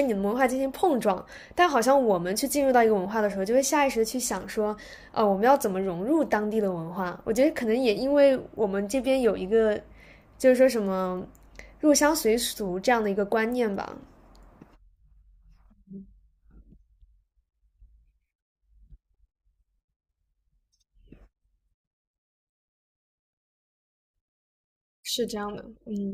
你们文化进行碰撞。但好像我们去进入到一个文化的时候，就会下意识的去想说，呃，我们要怎么融入当地的文化？我觉得可能也因为我们这边有一个，就是说什么入乡随俗这样的一个观念吧，是这样的。嗯，